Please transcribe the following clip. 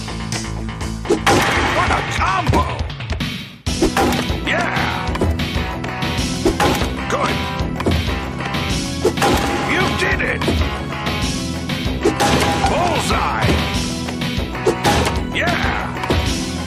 What a combo! did Bullseye! Yeah!